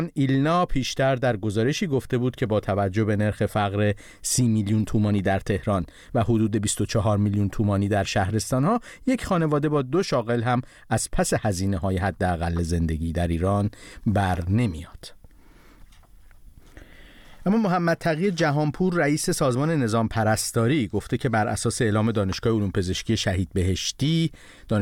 ایلنا پیشتر در گزارشی گفته بود که با توجه به نرخ فقر 30 میلیون تومانی در تهران و حدود 24 میلیون تومانی در شهرستان ها یک خانواده با دو شاغل هم از پس هزینه های حداقل زندگی در ایران بر نمیاد. اما محمد تقی جهانپور رئیس سازمان نظام پرستاری گفته که بر اساس اعلام دانشگاه علوم پزشکی شهید بهشتی